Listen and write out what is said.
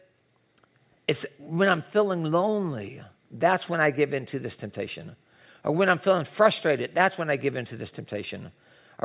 it's when I'm feeling lonely, that's when I give in to this temptation. Or when I'm feeling frustrated, that's when I give in to this temptation. Or